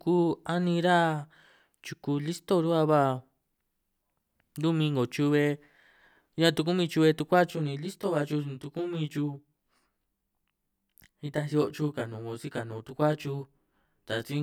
chuku anin ra chuku listo ruhua ba run' min 'ngo chubbe ñan tukumin chubbe tukua chuj, ni listo ba chuj ni tukumin chuj nitaj si o' chuj kanun 'ngo si kanun tukua chuj, taj si